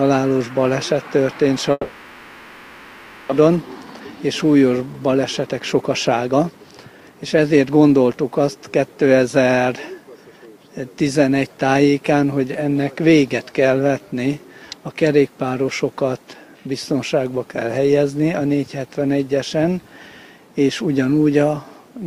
halálos baleset történt módon, és súlyos balesetek sokasága, és ezért gondoltuk azt 2011 tájékán, hogy ennek véget kell vetni, a kerékpárosokat biztonságba kell helyezni a 471-esen, és ugyanúgy a